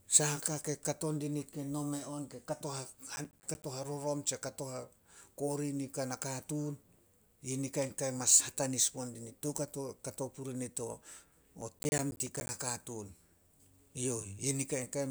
Sahaka ke kato dinit ke nome on ke kato ke kato harorom tse kato hakori nin kana katuun, yini kain ka ke mas hatanis bo dinit. Toukato e kato purinit o team tin kana katuun. Youh, yini kain ka